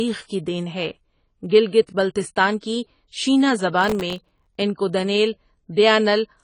تاریخ کی دین ہے گلگت بلتستان کی شینا زبان میں ان کو دنیَل دیاٗنل